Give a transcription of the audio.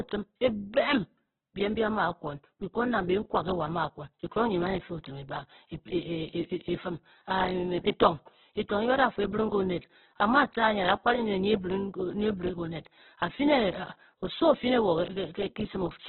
ken bem na bem be pa nwa nkun ke kel oye be mani pe otum eba efe wa etung niye ba fu ebleng le onel etah ye era kwale le ye brie le anel a gu ale